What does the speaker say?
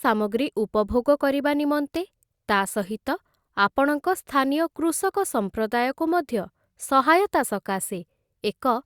ସାମଗ୍ରୀ ଉପଭୋଗ କରିବା ନିମନ୍ତେ, ତା' ସହିତ ଆପଣଙ୍କ ସ୍ଥାନୀୟ କୃଷକ ସମ୍ପ୍ରଦାୟକୁ ମଧ୍ୟ ସହାୟତା ସକାଶେ ଏକ